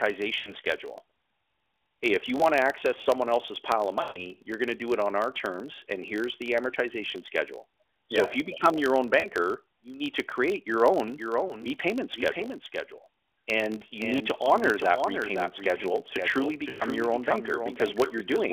amortization schedule. Hey, if you want to access someone else's pile of money, you're going to do it on our terms. And here's the amortization schedule. So yeah. if you become your own banker, you need to create your own repayment schedule. And you need to honor that repayment schedule to truly become your own banker because what you're doing